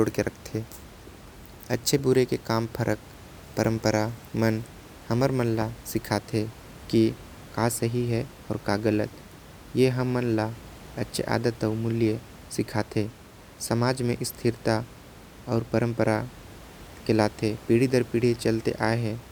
जोड़ के रखते। परम्परा हमन मन ला अच्छा बुरा मान सम्मान सिखाते।